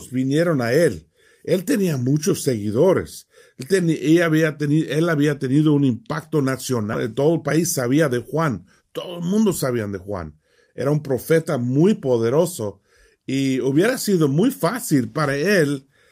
vinieron a él. Él tenía muchos seguidores. Él, había tenido, él había tenido un impacto nacional. Eh, todo el país sabía de Juan. Todo el mundo sabía de Juan. Era un profeta muy poderoso. Y hubiera sido muy fácil para él